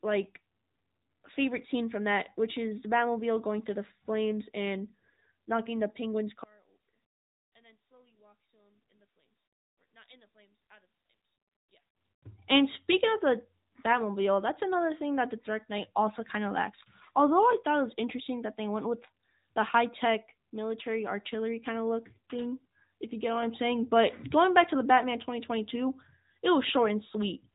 like favorite scene from that, which is the Batmobile going through the flames and knocking the Penguin's car over, and then slowly walks to him in the flames, or not in the flames, out of flames. Yeah. And speaking of the Batmobile, that's another thing that the Dark Knight also kind of lacks. Although I thought it was interesting that they went with the high tech military artillery kind of look thing, if you get what I'm saying. But going back to the Batman 2022, it was short and sweet.